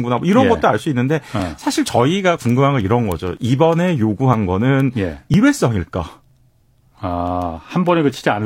뭐 이런 예. 것도 알 수 있는데 어. 사실 저희가 궁금한 건 이런 거죠. 이번에 요구한 거는 예. 일회성일까? 아, 한 번에 그치지 않을